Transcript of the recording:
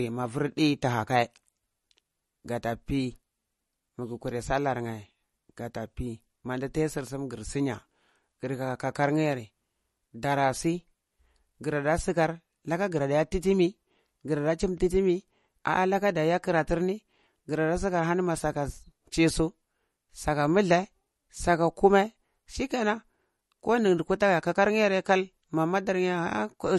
ma vur əi tahakai gata pi magu kurai sallarnye gata pi mandi thai sir sum ngir sumya gir kaka kakarnye yere dara si girada sikar laka girada iya titini girada chim titini laka da iya karaturni grada sakar haka hani ma saka chisu, saka mulde saka kuməi shikenan ko nir kuta gya kakar yar de kal, ma madar hyata